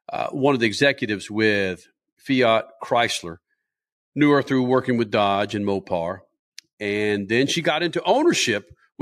uh, one of the executives with Fiat Chrysler. Knew her through working with Dodge and Mopar. And then she got into ownership